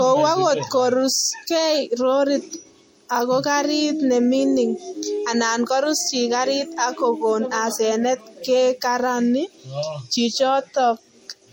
kou angot koruskei lorit ako gariit ne mining anan korus chi gariit ak kokoon asenet kekarani chichotok